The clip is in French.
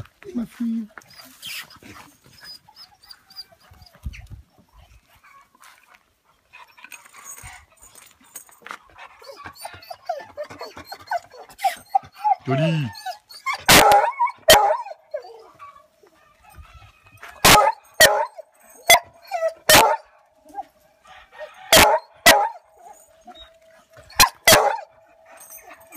ma fille Joli